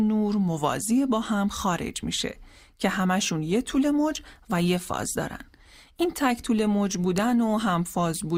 نور موازی با هم خارج میشه که همشون یه طول موج و یه فاز دارن این تک طول موج بودن و همفاز